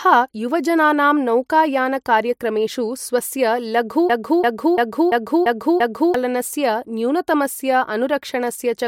युवजनानां नौकायानकार्यक्रमेषु स्वस्य लघु सरलसञ्चालनस्य, न्यूनतमस्य अनुरक्षणस्य च